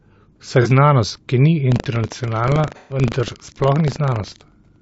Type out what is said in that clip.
saj znanost, ki ni internacionalna, vendar sploh ni znanost!